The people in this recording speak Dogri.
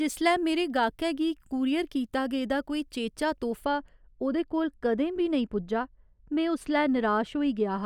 जिसलै मेरे गाह्कै गी कूरियर कीता गेदा कोई चेचा तोह्फा ओह्दे कोल कदें बी नेईं पुज्जा, में उसलै निराश होई गेआ